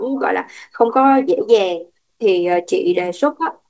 cũng gọi là không có dễ dàng thì à, chị đề xuất á,